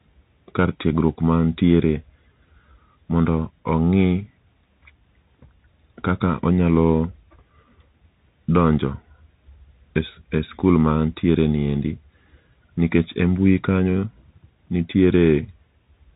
kar tiegruok mantiere mondo ong'i kaka onyalo donjo e skul ma antiere niendi. Nikech e mbui kanyo nitiere